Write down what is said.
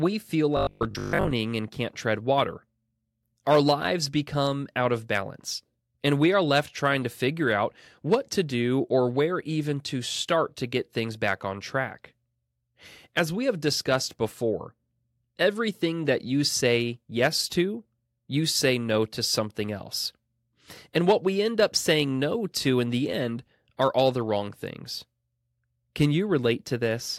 we feel like we're drowning and can't tread water. Our lives become out of balance, and we are left trying to figure out what to do or where even to start to get things back on track. As we have discussed before, everything that you say yes to, you say no to something else. And what we end up saying no to in the end are all the wrong things. Can you relate to this?